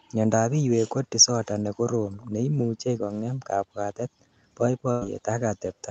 miandap iywek ko disorder nekorom neimuchei kongem kabwatet, boiboyet ak atebta